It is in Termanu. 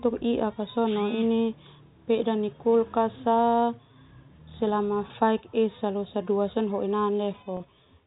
Iak peda nai kulkas selama faik esa losa dua sona hoi na leo